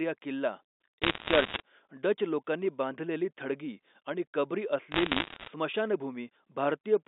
किल्ला, एक church, Dutch लोकांनी बांधलेली थडगी आणि कबरी असलेली स्मशानभूमी भारतीय